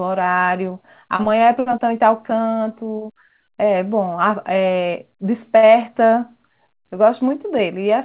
o horário. Amanhã é plantão em tal canto. É bom, a- é, desperta. Eu gosto muito dele. E assim,